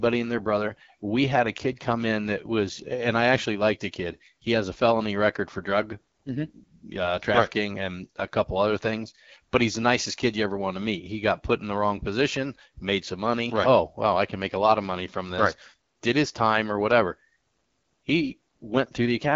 and their brother. We had a kid come in that was, and I actually liked the kid. He has a felony record for drug mm-hmm uh, trafficking right. and a couple other things. But he's the nicest kid you ever want to meet. He got put in the wrong position, made some money. Right. Oh, well, I can make a lot of money from this. Right. Did his time or whatever. He went through the